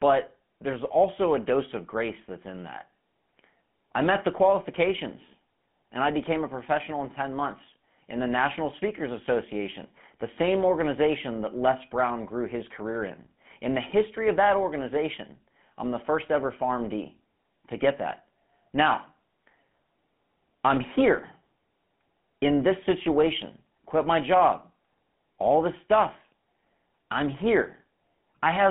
but there's also a dose of grace that's in that. I met the qualifications and I became a professional in 10 months in the National Speakers Association, the same organization that Les Brown grew his career in. In the history of that organization, I'm the first ever PharmD to get that. Now, I'm here in this situation, quit my job, all this stuff. I'm here. I have